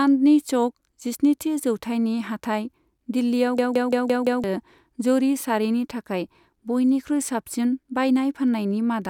चान्दनि चौक, जिस्निथि जौथायनि हाथाइ, दिल्लीयाव आरो जरी साड़िनि थाखाय बयनिख्रुइ साबसिन बायनाय फाननायनि मादाव